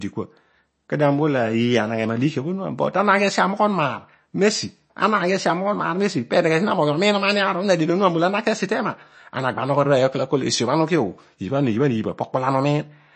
lidikua kedio ami ughol eeh ana ki amoghon maar aneghe moghi omiin na amem ana aghi moghi asi tema ana agba anogho roiy akol tesi obho ami ughi o iibha po okpo